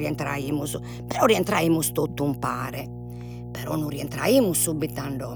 rientraimus, però rientraimus totu umpare, però non rientraimus subitu a domo,